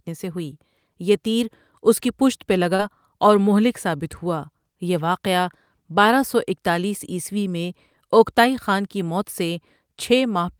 سے ہوئی یہ تیر اس کی پشت پہ لگا اور مہلک ثابت ہوا یہ واقعہ بارہ سو اکتالیس عیسوی میں اوکتائ خان کی موت سے چھ ماہ